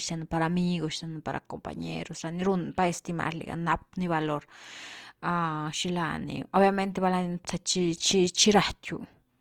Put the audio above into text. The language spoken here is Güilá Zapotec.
par amigos xthenu, par ra compañer xthenu, ni run pa estimar liga rap ni valor, xilani obvaimente valna za chi-chi ratiu,